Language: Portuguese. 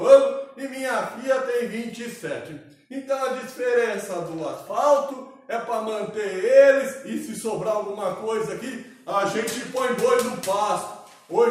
anos e minha filha tem 27. Então a diferença do asfalto é para manter eles e se sobrar alguma coisa aqui, a gente põe boi no pasto. Hoje